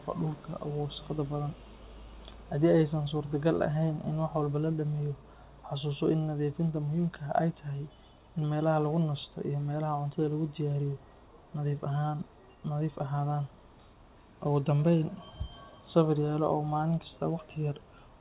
kugu haro, ugu danben sawirkan in u helo waqti helo